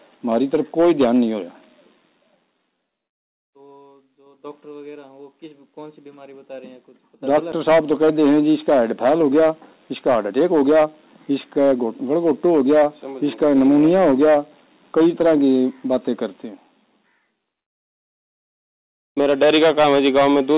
हमारी तरफ कोई ध्यान नहीं हो रहा तो डॉक्टर बता रहे हैं साहब तो कहते हैं जी इसका हेड फैल हो गया इसका हार्ट अटैक हो गया इसका गड़गोटो हो गया इसका नमोनिया हो गया कई तरह की बातें करते हैं मेरा डेयरी का काम है जी गांव में दूध